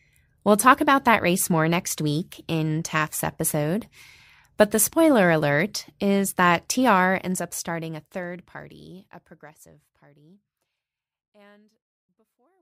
We'll talk about that race more next week in Taft's episode, but the spoiler alert is that TR ends up starting a third party, a progressive party. And before